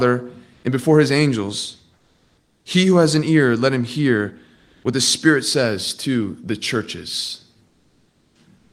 and before his angels. He who has an ear, let him hear what the Spirit says to the churches.